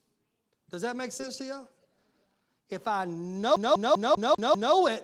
Does that make sense to you? If I know it,